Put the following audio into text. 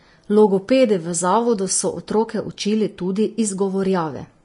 Logopedi v zavodu so otroke učili tudi izgovarjave.